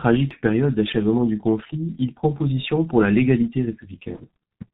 tragique période d’achèvement du conflit, il prend position pour la légalité républicaine.